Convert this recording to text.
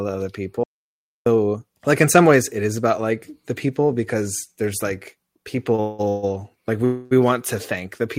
the other people although like in some ways it is about like the people because there's like people like we want to thank the